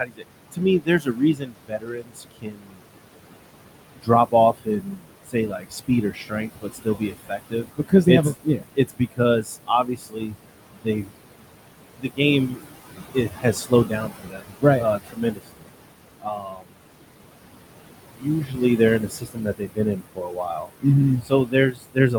do you say? It? To me, there's a reason veterans can drop off in say like speed or strength but still be effective because they it's, have a yeah it's because obviously they've the game it has slowed down for them right uh, tremendously um usually they're in a system that they've been in for a while mm-hmm. so there's there's a lot